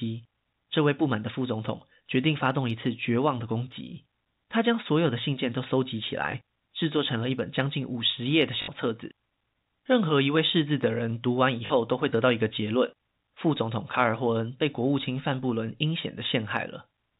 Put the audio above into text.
机。这位不满的副总统决定发动一次绝望的攻击。他将所有的信件都搜集起来，制作成了一本将近五十页的小册子。任何一位识字的人读完以后，都会得到一个结论：副总统卡尔霍恩被国务卿范布伦阴险的陷害了。